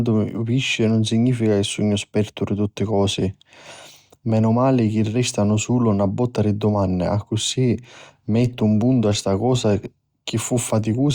li pisci nun significa chi sugnu spertu di tutti cosi. Menumali chi mi restanu sulu na botta di dumanni d'accusì mettu un puntu a sta cosa chi fu faticusa